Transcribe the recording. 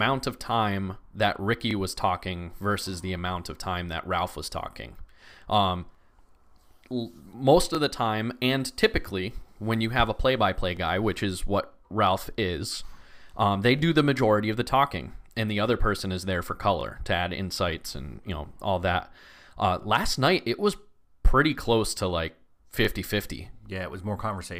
amount of time that Ricky was talking versus the amount of time that Ralph was talking. Um, l- most of the time, and typically, when you have a play by play guy, which is what Ralph is, um, they do the majority of the talking, and the other person is there for color to add insights and you know all that. Uh, last night, it was pretty close to like 50-50. Yeah, it was more conversational.